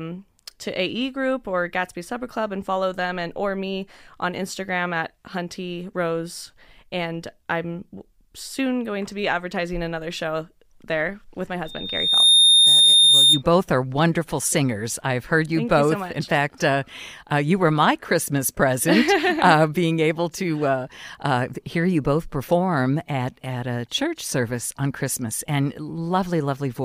to AE Group or Gatsby Supper Club and follow them and or me on Instagram at Hunty Rose. And I'm soon going to be advertising another show there with my husband, Gary Fowler. That well, you both are wonderful singers. I've heard you Thank both. You so In fact, uh, uh, you were my Christmas present, uh, being able to uh, uh, hear you both perform at at a church service on Christmas, and lovely, lovely